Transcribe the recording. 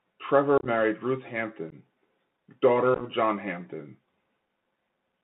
Trevor married Ruth Hampden, daughter of John Hampden.